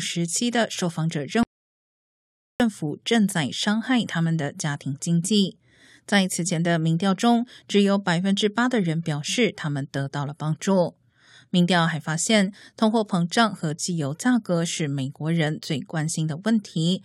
十七的受访者认政府正在伤害他们的家庭经济。在此前的民调中，只有百分之八的人表示他们得到了帮助。民调还发现，通货膨胀和汽油价格是美国人最关心的问题。